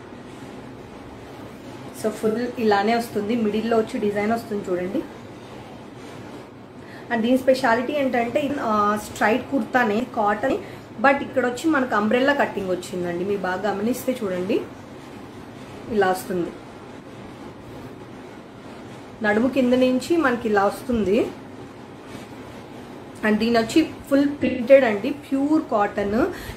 so full ఇలానే వస్తుంది మిడిల్లో వచ్చి డిజైన్ వస్తుంది చూడండి అండ్ దీని స్పెషాలిటీ ఏంటంటే ఇది కాటన్ స్ట్రైట్ కుర్తానే బట్ ఇక్కడ వచ్చి మనకు అంబ్రెల్లా కట్టింగ్ వచ్చిందండి మీరు బాగా గమనిస్తే చూడండి ఇలా వస్తుంది నడుము కింద నుంచి మనకి ఇలా వస్తుంది అండ్ దీని వచ్చి ఫుల్ ప్రింటెడ్ అండి ప్యూర్ కాటన్